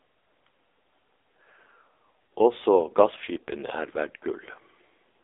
Også gasskipene er verd gull.